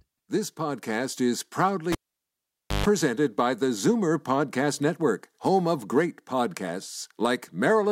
This podcast is proudly presented by the Zoomer Podcast Network, home of great podcasts like Marilyn